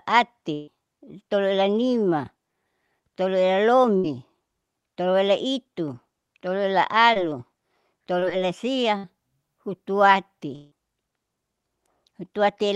ati, hututoloela nima, hututoloela lomi, hututoloela itu, hututoloela alu, hututoloela sia, hutuati, hutuatiela